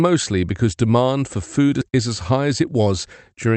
mostly because demand for food is as high as it was during